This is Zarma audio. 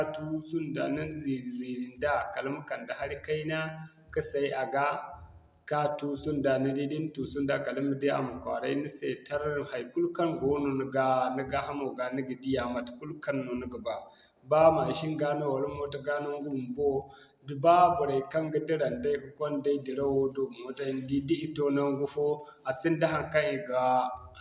tuusu nda ni na ziiri-ziiri nda kala ma kande hari kayna ka say a ga, ka tuusu nda ni di da ni na tuusu nda kala ma di a ma kwaaray ni se tar haikulu kaŋ goono ni gaa hamo ga, ni ga ni ga diya matekul kaŋ no ni ga ba. Baa mashin ga no wala mooto ga no ɲga bumbo da ba boray kaŋ ga dira nday ka'kwanda dirawo do mootai ni di da i to naŋgu fo, a sinda haŋkaŋ i gaa